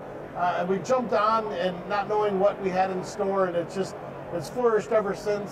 uh, and we jumped on and not knowing what we had in store, and it's just it's flourished ever since.